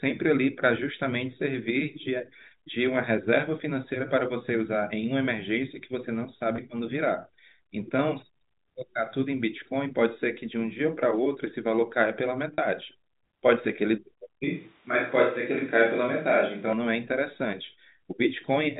sempre ali para justamente servir de, de uma reserva financeira para você usar em uma emergência que você não sabe quando virá. Então, se colocar tudo em Bitcoin, pode ser que de um dia para outro esse valor caia pela metade. Pode ser que ele dobre, mas pode ser que ele caia pela metade, então não é interessante. O Bitcoin